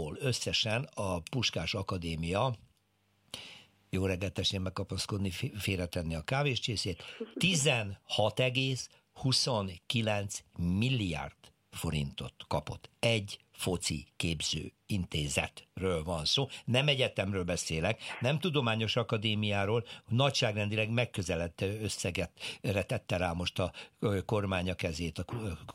összesen a Puskás Akadémia jó reggelt, tessék megkapaszkodni, félretenni a kávéscsészét. 16,29 milliárd forintot kapott. Egy foci képző intézetről van szó. Nem egyetemről beszélek, nem tudományos akadémiáról, nagyságrendileg megközelett összeget retette rá most a kormánya a kezét a